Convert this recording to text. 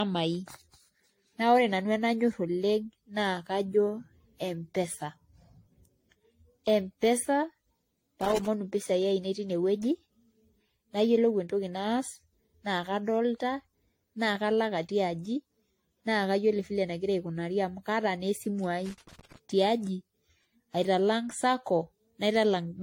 nchamai, naa ore nanu enanyor oleng, naa kajo mpesa, mpesa, pee aomonu mpisai ainei teine wueji nayiolou entoki naas, naa kadolta, naa kadol ajo, kalak atii aji naa kayioolo file nagira aikunari amu kaata naa esimu ai.tiaji, aitalang Sako naitalang